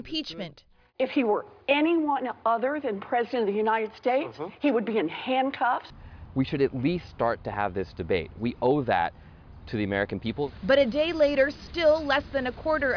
impeachment. If he were anyone other than President of the United States, uh-huh. he would be in handcuffs. We should at least start to have this debate. We owe that to the American people. But a day later, still less than a quarter